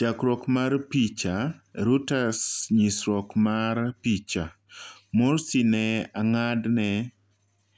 Chakruok mar picha, Reuters nyisruok mar picha, Morsi ne ang'adne